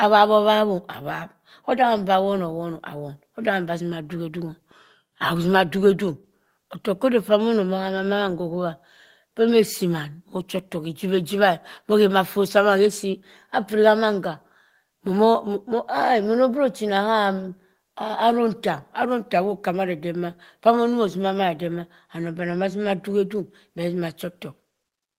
awawowab oh awap awep odoha bah wap awap-oh awap odam bah atima oduk oh uduk atima aduk uduk otokkodeh amanah mah ahama kuh ohuwa peh meh esiman muh ocho otokk ejiwe ejiwah ohema efoh asabha hesi apiri hamangha mmo mmo ah beh meh etima ochenna hah aronta aronta woh kah amare eden pah man oh utimoh keh eden atima oduk odukbeh atim a aehu otokk